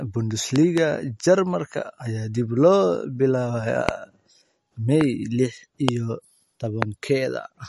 Bundesliga Jarmalka ayaa dib loo bilaabayaa May lix iyo tobankeda.